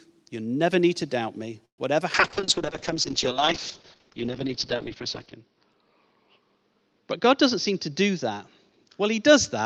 you never need to doubt me. Whatever happens, whatever comes into your life, you never need to doubt me for a second. But God doesn't seem to do that. Well, He does that,